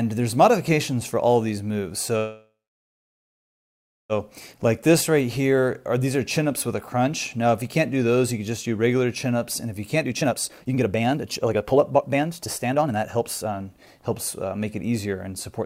there's modifications for all these moves. So like this right here, are these are chin-ups with a crunch. Now, if you can't do those, you can just do regular chin-ups. And if you can't do chin-ups, you can get a band, a ch- like a pull-up band to stand on, and that helps um, helps uh, make it easier and support